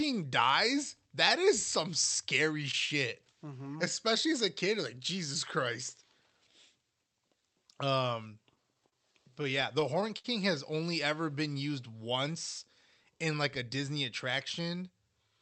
King dies, that is some scary shit. Mm-hmm. Especially as a kid, like Jesus Christ. Um, but yeah, the Horn King has only ever been used once in like a Disney attraction